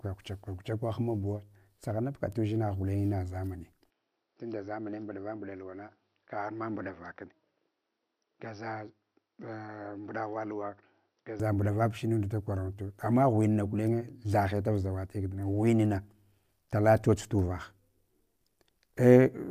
kuchakwa, kuchakwa hmabuwa, tsaghanabka tudʒinagh gulenye ina zamana, tunda zamaniye mbuɗava mbuɗa luwana, kaghaɗma mbuɗavakun gaza a mbuɗava luwa, gaʒa mbuɗevab chu hainunda da kwarawan tayu. Ama ghung gulnye, thahe tavza wati aghadina ghan na tala todʒtwan